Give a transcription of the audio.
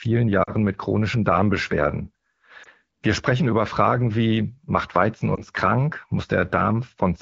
vielen Jahren mit chronischen Darmbeschwerden. Wir sprechen über Fragen wie, macht Weizen uns krank? Muss der Darm von